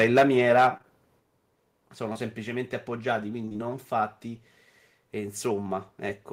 in lamiera. Sono semplicemente appoggiati, quindi non fatti. E insomma, ecco.